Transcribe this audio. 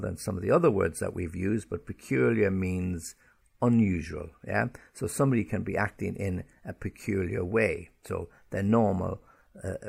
than some of the other words that we've used, but peculiar means unusual. Yeah, so somebody can be acting in a peculiar way. So their normal uh,